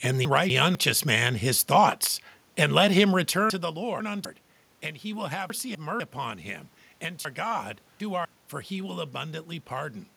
and the unrighteous man his thoughts, and let him return unto the Lord, and he will have mercy upon him, and to our God, for he will abundantly pardon.